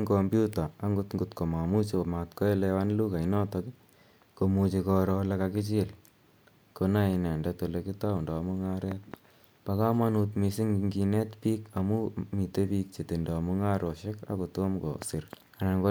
eng' kompyuta ngot maimuch koelewan lukainot komuchi koro ole kakichil konae inendet ole kitaundai mung'aret. Pa kamanut kapsa ngi net piik amu mitei piik che tindai mung'aroshek ako toma kosir anan